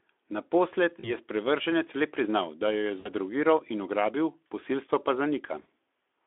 Naposled sprevrženec le priznal, da jo je zadrogiral in ugrabil, posilstvo pa zanika.